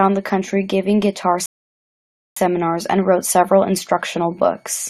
the country giving guitar seminars, and wrote several instructional books.